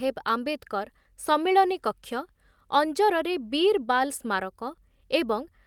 ସାହେବ ଆମ୍ବେଦକର ସମ୍ମିଳନୀ କକ୍ଷ, ଅଞ୍ଜରରେ ବୀର ବାଲ୍ ସ୍ମାରକ ଓ